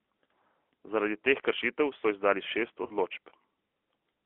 Zaradi teh kršitev so izdali šest odločb.